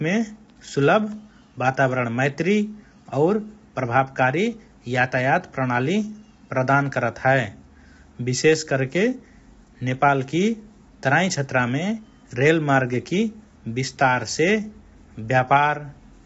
सुलभ, वातावरणमैत्री और प्रभावकारी यातायात प्रणाली प्रदान करत हए । विशेष करके नेपालकि तराई क्षेत्रमे रेलमार्गकि विस्तारसे व्यापार,